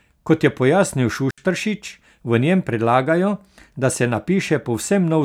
Kot je pojasnil Šušteršič, v njem predlagajo, da se napiše povsem nov